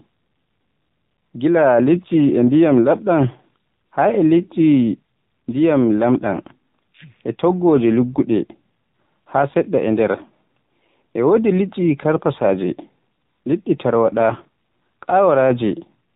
gila e liɗɗi ndiyam laaɓɗam haa e liɗɗi ndiyam lamɗam, e tagooje luggiɗe. Haa sedda e nder: E wodi liɗɗi karfasaje, Liɗɗi tarwada, kawaraaje,